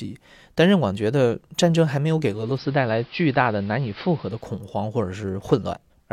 及，但任广觉得战争还没有给俄罗斯带来巨大的、难以负荷的恐慌或者是混乱，而